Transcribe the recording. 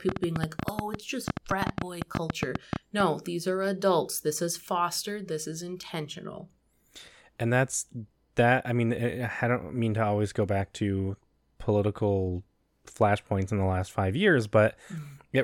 people being like, "Oh, it's just frat boy culture." No, these are adults. This is fostered. This is intentional and that's that. I mean, eh, eh, I don't mean to always go back to political flashpoints in the last five years, but mm-hmm. it